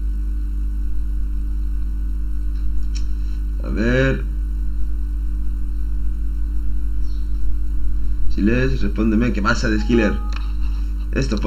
A ver. Si lees, respóndeme qué pasa de Skiller. Esto